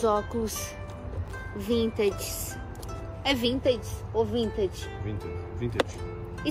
óculos vintage. É vintage ou vintage? Vintage. vintage. E